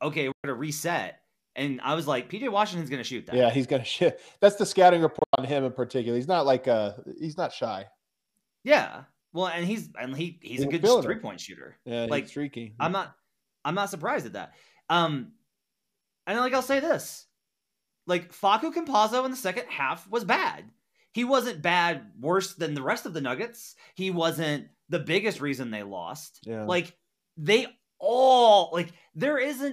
"Okay, gonna reset." And I was like, PJ Washington's going to shoot that. Yeah, he's going to shoot. That's the scouting report on him in particular. He's not like uh he's not shy. Yeah. Well, and he's and he he's, he's a good three point shooter. Yeah, like streaky. I'm not I'm not surprised at that. Um, and like I'll say this, like Facu Campazzo in the second half was bad he wasn't bad worse than the rest of the Nuggets. He wasn't the biggest reason they lost. Yeah. Like they all like there isn't